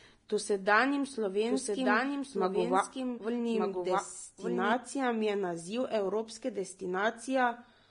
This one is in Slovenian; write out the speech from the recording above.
Dosedanjim slovenskim zmagovalnim destinacijam je naziv Evropska destinacija